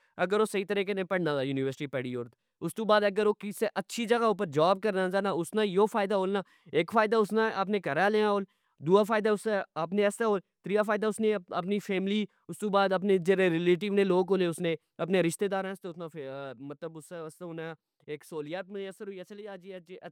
اگر او سہی چریقے نال پڑنا سا, یونیورسٹی پڑی یور استو بعد او اگر کسہ اچھی جگہ ار جاب کرنا سا نا اس نا یو فائدا ہونا اک فائدا اسنا اپنے کرہ آلیا اول دؤا فائدا اسنا آپنے آستہ تریا فائدا اسنا آپنی فیملی استو بعد اپنے جیڑے ریلیٹو نے لوک ہونے اسنے اپنے رشدہداراں استے اسنا مطلب, اک سہولیات میسر ہوئی گچھنی.